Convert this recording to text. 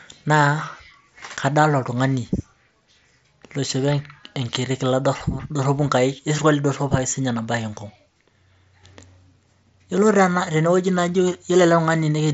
na kadolta oltungani oishopo enkiti kila doropu nabaki nkung yiolo tenewueji ore eletungani nekedito